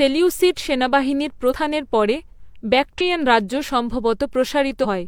Seleucid সেনাবাহিনীর প্রস্থানের পরে ব্যাক্ট্রিয়ান রাজ্য সম্ভবত প্রসারিত হয়।